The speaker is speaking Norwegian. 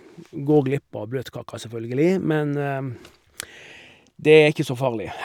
Går glipp av bløtkaka, selvfølgelig, men det er ikke så farlig